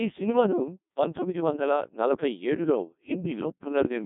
ఈ సినిమాను పంతొమ్మిది వందల నలభై ఏడులో హిందీలో పునర్నిర్మించారు.